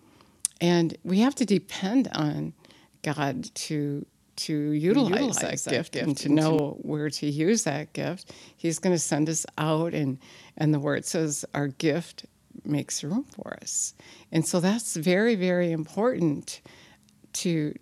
And we have to depend on God to to utilize that gift and to know where to use that gift he's going to send us out and and the word says our gift makes room for us. And so that's very, very important to